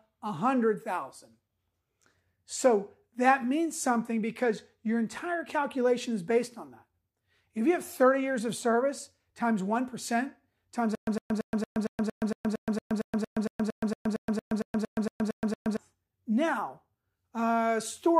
100,000. So that means something because your entire calculation is based on that. If you have 30 years of service times 1% times month. Now, a story